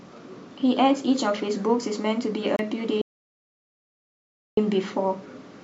he adds each of his books is meant to be a repudiation came before